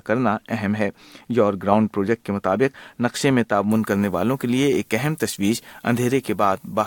کرنا اہم ہے یور گراؤنڈ پروجیکٹ کے مطابق نقشے میں تعاون کرنے والوں کے لیے ایک اہم تشویش اندھیرے کے بعد باہر